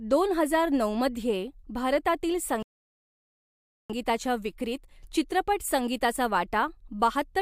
दोन हजार नऊमध्ये, भारतातील संगीताच्या विक्रीत, चित्रपट संगीताचा वाटा बहात्तर